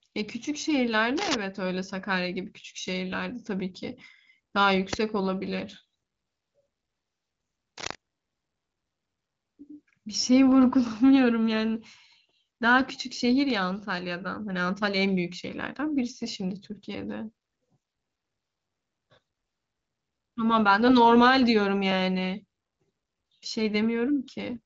E küçük şehirlerde evet öyle Sakarya gibi küçük şehirlerde tabii ki daha yüksek olabilir. Bir şey vurgulamıyorum yani. Daha küçük şehir ya Antalya'dan. Hani Antalya en büyük şehirlerden birisi şimdi Türkiye'de. Ama ben de normal diyorum yani. Bir şey demiyorum ki.